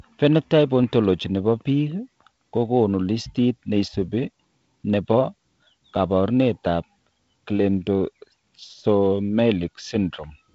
Phenotype Ontology ne po biik kokonu listit nesubu ne po kaabarunetap Cleidorhizomelic syndrome.